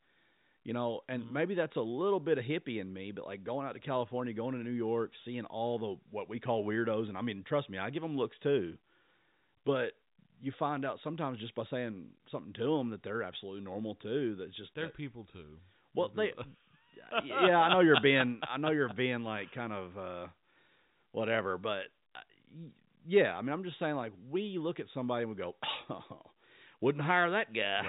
you know. And mm-hmm. maybe that's a little bit of hippie in me, but like going out to California, going to New York, seeing all the what we call weirdos, and I mean, trust me, I give them looks too, but you find out sometimes just by saying something to them that they're absolutely normal too. That's just they're that, people too. Well, they. yeah, I know you're being. I know you're being like kind of uh, whatever, but uh, yeah, I mean, I'm just saying like we look at somebody and we go, oh, wouldn't hire that guy.